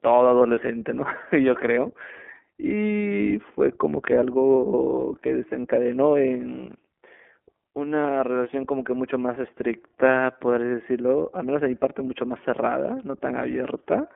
todo adolescente, ¿no? Yo creo. Y fue como que algo que desencadenó en una relación como que mucho más estricta, podrías decirlo, al menos de mi parte mucho más cerrada, no tan abierta.